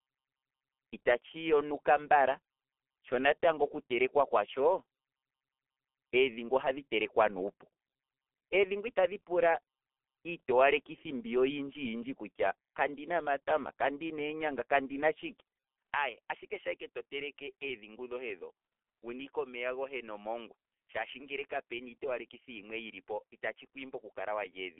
ita tshi yonuka mbala, tsho natango oku telekwa kwatsho, eedhingu ohadhi telekwa nuupu, eedhingu itadhi pula iitowalekidhi mbiya oyindji yindji kutya, kandina matama, kandina eenyanga, kandina tshike, aye, ashike sha ike to teleke eedhingu dhohe dho, wuna ike omeya gohe no mongwa shashi nge kapena iito walekithi yimwe yi lipo, ita tshi kwiimbi oku kala walya